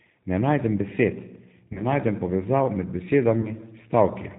Ne najdem besed, najdem povezav med besedami, stavki.